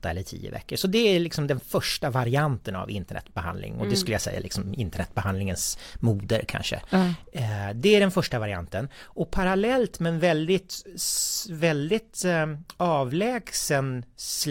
eller tio veckor. Så det är liksom den första varianten av internetbehandling och det mm. skulle jag säga liksom internetbehandlingens moder kanske. Mm. det är den första varianten. Och parallellt men väldigt, väldigt eh, avlägsen